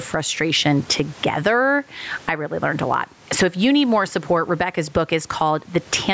frustration together. I really learned a lot. So if you need more support, Rebecca's book is called The